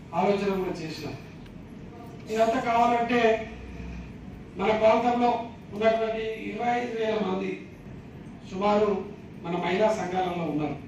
ఆలోచన కూడా చేసినాం ఇదంతా కావాలంటే మన ప్రాంతంలో ఉన్నటువంటి ఇరవై ఐదు వేల మంది సుమారు మన మహిళా సంఘాలలో ఉన్నారు